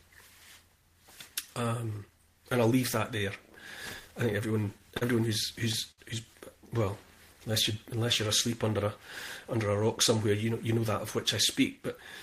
Um, and I'll leave that there. I think everyone, everyone who's who's who's well, unless you unless you're asleep under a under a rock somewhere, you know you know that of which I speak. But